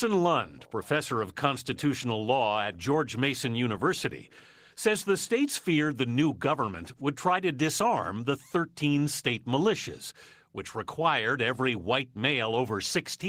Lund, professor of constitutional law at George Mason University, says the states feared the new government would try to disarm the 13 state militias, which required every white male over 16